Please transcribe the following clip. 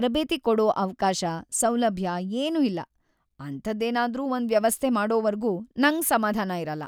ತರಬೇತಿ ಕೊಡೋ ಅವ್ಕಾಶ, ಸೌಲಭ್ಯ ಏನೂ ಇಲ್ಲ, ಅಂಥದ್ದೇನಾದ್ರೂ ‌ಒಂದ್ ವ್ಯವಸ್ಥೆ ಮಾಡೋವರ್ಗೂ ನಂಗ್ ಸಮಾಧಾನ ಇರಲ್ಲ.